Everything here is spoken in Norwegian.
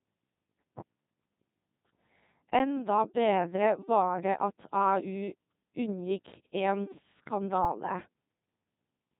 Enda bedre var det at AU unngikk en skandale.